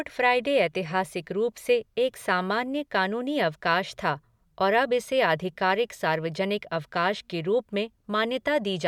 Friday ऐतिहासिक रूप से एक सामान्य कानूनी अवकाश था और अब इसे आधिकारिक सार्वजनिक अवकाश के रूप में मान्यता दी